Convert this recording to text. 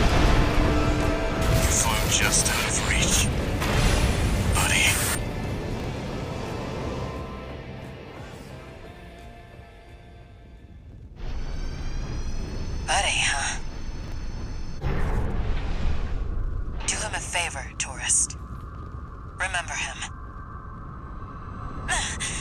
just favor, tourist. Remember him.